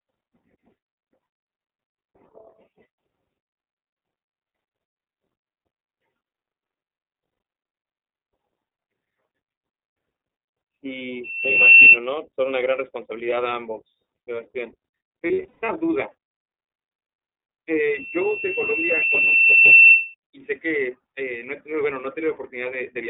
Y me imagino, ¿no? Son una gran responsabilidad a ambos, Sebastián. Oye, una duda. Eh, yo de Colombia conozco poco y sé que eh, no he tenido, bueno, no he tenido oportunidad de, de